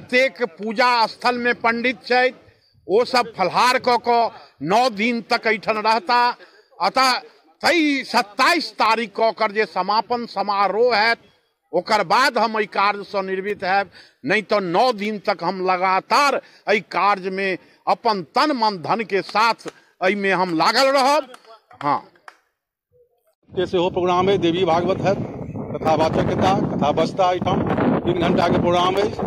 जतेक पूजा में पंडित है वो सब फलहार कऽ दिन तक ऐठन रहता अतः तेईस सत्ताईस तारीख कऽ कर जे समापन समारोह है ओकर बाद हम कार्य से निर्वृत है नहीं तो नौ दिन तक हम लगातार कार्य में अपन तन मन धन के साथ में हम लागल रह हाँ के हो प्रोग्राम है देवी भागवत है कथा वाचकता कथा बचता अठम तीन घंटा के प्रोग्राम है